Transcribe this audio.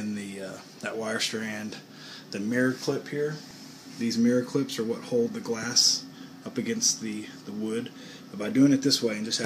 in the uh, that wire strand, the mirror clip here. These mirror clips are what hold the glass up against the, the wood. But by doing it this way and just